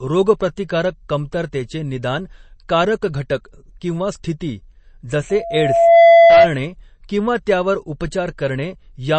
रोगप्रतिकारक कमतरतेचे निदान कारक घटक किंवा स्थिती जसे एड्स टाळणे किंवा त्यावर उपचार करणे